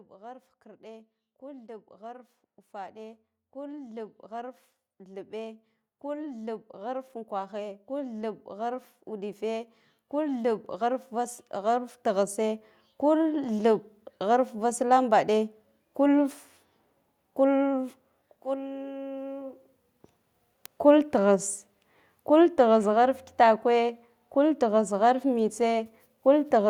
Kultheɓgharfkhikirde, kultheɓgharfufade, kultheɓgharftheɓɓe, kultheɓgharfunkwage, kultheɓgharfuɗife, kultheɓgharfvas, gharfitighise, kartheɓɓgharfvaslambaɗe, kuf kuf, kulltighis, kultigjhisgharfkitakwe, kultighisgharfmitse,